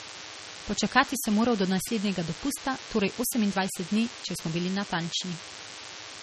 Počakati sem moral do naslednjega dopusta, torej osemindvajset dni, če smo bili natančni.